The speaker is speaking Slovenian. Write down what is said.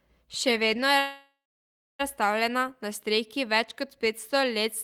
Še vedno je razstavljena na strehi več kot petsto let